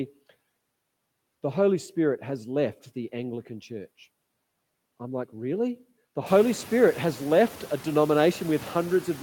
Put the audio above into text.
the Holy Spirit has left the Anglican Church. I'm like, really? The Holy Spirit has left a denomination with hundreds of